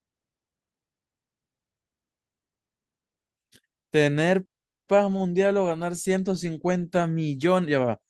¿Tener paz mundial o ganar 150 millones? Ya va.